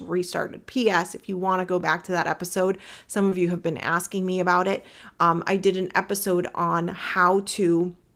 restarted. P.S. If you want to go back to that episode, some of you have been asking me about it. Um, I did an episode on how to